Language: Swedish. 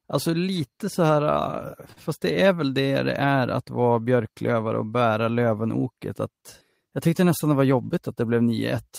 alltså lite så här, eh, fast det är väl det det är att vara björklövare och bära Lövenoket. Att jag tyckte nästan det var jobbigt att det blev 9-1.